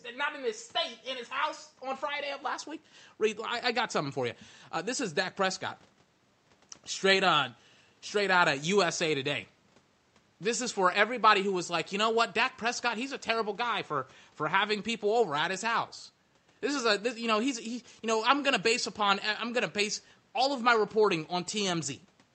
not in his state in his house on Friday of last week. Read, I, I got something for you. Uh, this is Dak Prescott, straight on, straight out of USA Today. This is for everybody who was like, you know what, Dak Prescott, he's a terrible guy for for having people over at his house. This is a, this, you know, he's he, you know, I'm gonna base upon, I'm gonna base all of my reporting on TMZ,